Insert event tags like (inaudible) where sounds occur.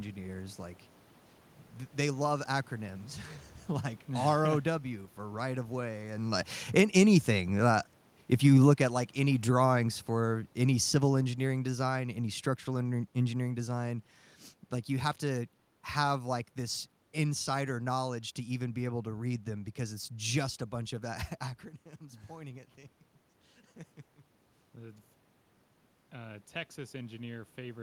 engineers, like they love acronyms (laughs) like (laughs) ROW for right of way and in anything. Uh, if you look at like any drawings for any civil engineering design, any structural en- engineering design, like you have to have like this insider knowledge to even be able to read them because it's just a bunch of a- (laughs) acronyms pointing at things uh, Texas engineer favorite